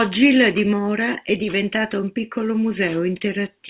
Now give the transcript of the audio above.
Oggi la dimora è diventata un piccolo museo interattivo.